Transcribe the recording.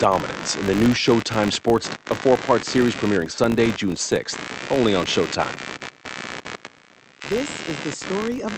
dominance in the new Showtime sports a four part series premiering Sunday, June 6th, only on Showtime. This is the story of